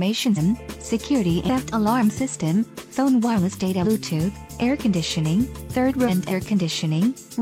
information system, security anti-theft alarm system, phone wireless data Bluetooth, air conditioning, third and air conditioning,